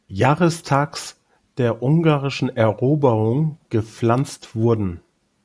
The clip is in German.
Jahrestags der ungarischen Eroberung gepflanzt wurden.